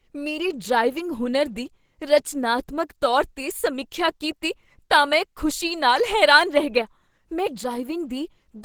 ਮੇਰੇ ਡਰਾਈਵਿੰਗ ਹੁਨਰ ਦੀ ਰਚਨਾਤਮਕ ਤੌਰ 'ਤੇ ਸਮੀਖਿਆ ਕੀਤੀ ਤਾਂ ਮੈਂ ਖੁਸ਼ੀ ਨਾਲ ਹੈਰਾਨ ਰਹਿ ਗਿਆ। ਮੈਂ ਡਰਾਈਵਿੰਗ ਦੀ